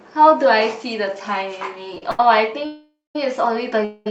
how do I see the timing oh I think it's only thirty